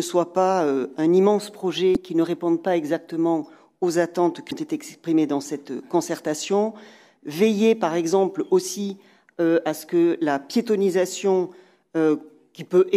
soit pas un immense projet qui ne réponde pas exactement aux attentes qui été exprimées dans cette concertation. Veillez par exemple aussi à ce que la piétonisation qui peut